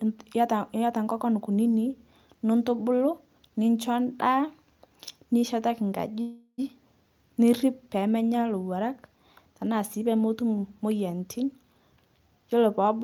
iyiata iyiata nkokon kunini nitubulu, nincho ndaa, nisheteki nkaji, nirip pemenya lowarak, tanaa sii pemetum moyianitin, yuolo poobulu